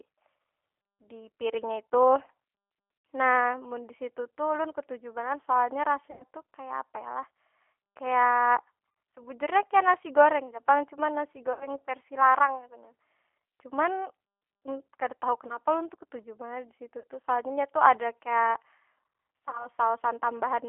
di piringnya itu. Nah, mun di situ tuh ulun ketuju banar, soalnya rasanya tuh kaya apa yo lah? Kaya, sebujurnya kaya nasi goreng ja pang, cuma nasi goreng versi larang kaytu nah. Cuman, kada tahu kenapa ulun tu ketuju banar di situ tuh. Soalnya nya tu ada kaya, saos- saosan tambahannya